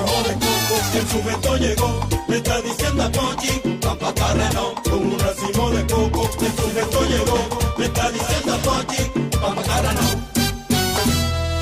con de coco el sujeto llegó le está diciendo a Tochi papá carreno con un racimo de coco el sujeto llegó le está diciendo a Tochi papá carreno